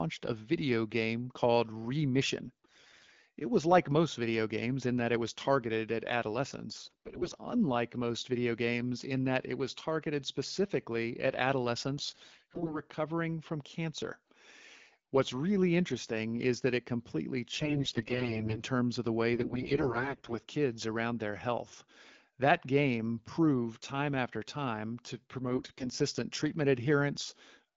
launched a video game called Remission. It was like most video games in that it was targeted at adolescents, but it was unlike most video games in that it was targeted specifically at adolescents who were recovering from cancer. What's really interesting is that it completely changed the game in terms of the way that we interact with kids around their health that game proved time after time to promote consistent treatment adherence,